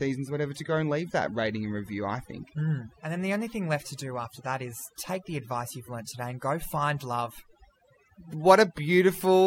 seasons, whatever, to go and leave that rating and review, I think. Mm. And then the only thing left to do after that is take the advice you've learnt today and go find love. What a beautiful,